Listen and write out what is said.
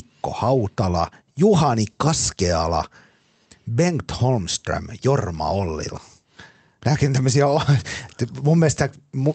Mikko Hautala, Juhani Kaskeala, Bengt Holmström, Jorma Ollila. Nämäkin tämmöisiä, mun mielestä